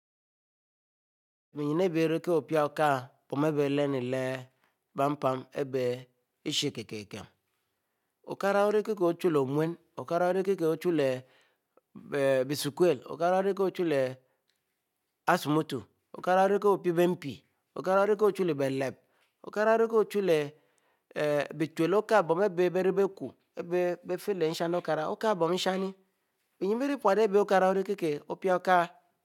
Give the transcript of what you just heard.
Okara orie leh yunne abie okieh pie okich bon-aribie bie lyinnu leh bie mpan, ibie lysheh ikinkin, okara orichie lo-oumu, okara orieh ko-chie leh bie-esulele okara ori k chie leh asumutu okare oriko pie mpi okare ori k chie leh bielep, okara ori k chie leh-bieutue orieh bon ari bie rie beikur, beifie|shing okara, okare ori ko okie bon nishang bie nne bie rie pute ari bie ari